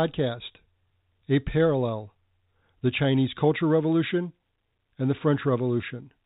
podcast, A Parallel The Chinese Culture Revolution and the French Revolution.